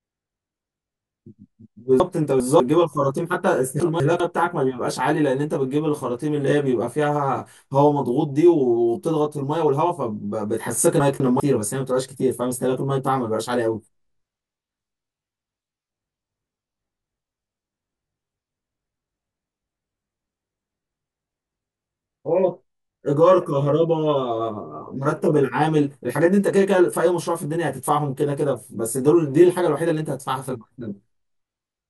بالظبط انت بتجيب الخراطيم حتى استهلاك الميه بتاعك ما بيبقاش عالي لان انت بتجيب الخراطيم اللي هي بيبقى فيها هواء مضغوط دي وبتضغط الميه والهواء فبتحسسك ان الميه كتير بس هي ما بتبقاش كتير فاهم استهلاك الميه بتاعها ما بيبقاش عالي قوي اه ايجار كهرباء مرتب العامل الحاجات دي انت كده كده في اي مشروع في الدنيا هتدفعهم كده كده بس دول دي الحاجه الوحيده اللي انت هتدفعها في المكتب